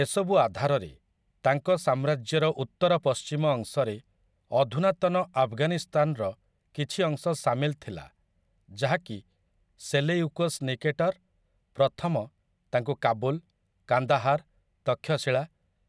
ଏସବୁ ଆଧାରରେ, ତାଙ୍କ ସାମ୍ରାଜ୍ୟର ଉତ୍ତର ପଶ୍ଚିମ ଅଂଶରେ ଅଧୁନାତନ ଆଫଗାନିସ୍ତାନର କିଛି ଅଂଶ ସାମିଲ ଥିଲା ଯାହାକି ସେଲେୟୁକସ୍ ନିକେଟର୍‌ ପ୍ରଥମ ତାଙ୍କୁ କାବୁଲ୍‌, କାନ୍ଦାହାର୍‌, ତକ୍ଷଶିଳା